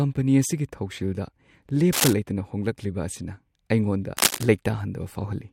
Company ꯑꯁꯤꯒꯤ ꯊꯧꯁꯤꯜꯗ ꯂꯦꯞꯄ ꯂꯩꯇꯅ ꯍꯣꯡꯂꯛꯂꯤꯕ ꯑꯁꯤꯅ ꯑꯩꯉꯣꯟꯗ ꯂꯩꯇꯥꯍꯟꯗꯕ ꯐꯥꯎꯍꯜꯂꯤ ꯫